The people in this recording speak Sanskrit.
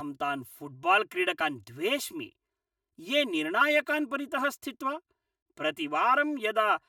तान् फ़ुट्बाल्क्रीडकान् द्वेष्मि, ये निर्णायकान् परितः स्थित्वा, प्रतिवारं यदा